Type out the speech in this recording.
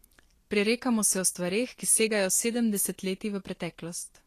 Prerekamo se o stvareh, ki segajo sedem desetletij v preteklost.